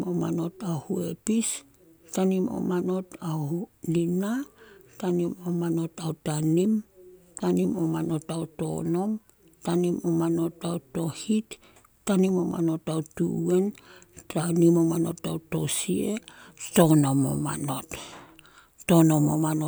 o manot ao huepis, tanim o manot ao nina, tanim o manot ao tanim, tanim o manot ao tonom, tanim o manot ao tohit, tanim o manot ao tuwen, tanim o manot ao tosia, tonom o manot. Tonom o manot